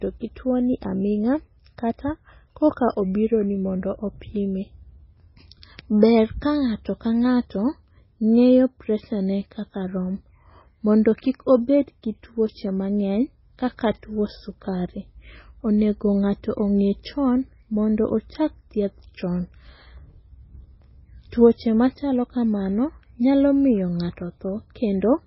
gi tuwoni aming'a kata koka obiro ni mondo opime. Ber ka ng'ato ka ng'ato ng'eyo pressure ne kaka rom mondo kik obed gi tuoche mang'eny kaka tuwo sukari. Onego ng'ato ong'e chon mondo ochak thieth chon. Tuoche machalo kamano nyalo miyo ng'ato tho kendo